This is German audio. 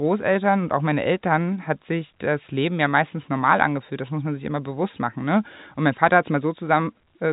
Großeltern und auch meine Eltern hat sich das Leben ja meistens normal angefühlt. Das muss man sich immer bewusst machen. Ne? Und mein Vater hat es mal so zusammengefasst,